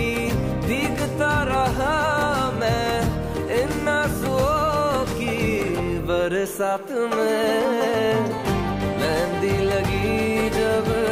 भीगता रहा मैं इन सो की बरसात में